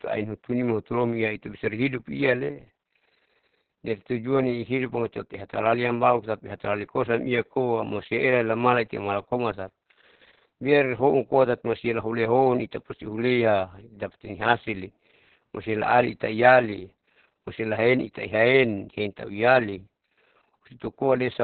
ain hutunima lomia itari bisa dihidup iyale jadi tujuan nihidup amopihatalaliam au tati hatalali koa siam ia oa malusia ekali lamala tati amalakoa maasapa biar houn koa tati. alusia holihon itape sulea dapati nihasilli malusea laali itaiali malusia laahen ihaen hen tahu iyali husikoa lesa